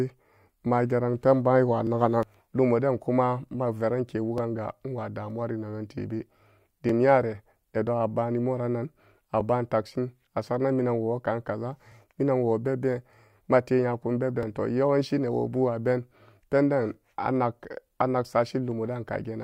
mage an penbaan i wa naganan lummo den ku ma veran ke wuganga nwa damuwari nedon tebe dim nyari nedon a baani morannan a baan takshin a ba saranan minan woo kaan kaza minan wo beb been mate nyakun bebden to yewan yi newobuga ben penden anag anag sashi lummo den kaagenan